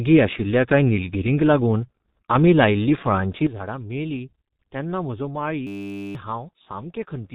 आशिल्ल्या कांय निलगीरींक लागूनआमी लायिल्लीं फळांचीं झाडां मेलीं तेन्ना म्हजो माळी हांव सामके खंती